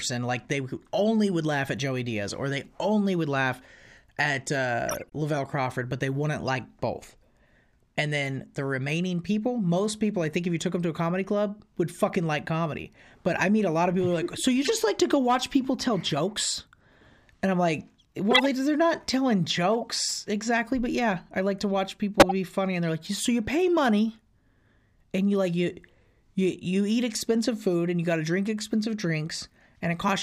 person. Like they only would laugh at Joey Diaz, or they only would laugh at uh, Lavell Crawford, but they wouldn't like both. And then the remaining people, most people, I think if you took them to a comedy club, would fucking like comedy. But I meet a lot of people like, so you just like to go watch people tell jokes? And I'm like, well, they they're not telling jokes exactly, but yeah, I like to watch people be funny. And they're like, so you pay money, and you like you you you eat expensive food and you got to drink expensive drinks, and it costs